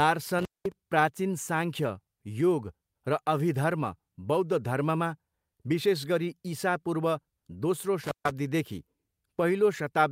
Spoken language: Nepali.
लार्सनले प्राचीन साङ्ख्य, योग र अभिधर्म बौद्ध धर्ममा विशेष गरी ईसापूर्व दोस्रो शताब्दीदेखि पहिलो शताब्दी